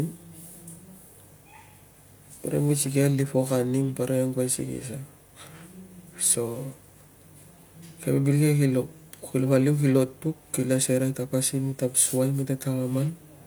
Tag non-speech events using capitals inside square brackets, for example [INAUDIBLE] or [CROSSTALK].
[NOISE] parik kia angkuai si ki ali pok anim, parik kia angkuai si ki sa so keve bil ke ki lo paliu, kilo duk, kila serei ta pasin i tab suai mete takaman.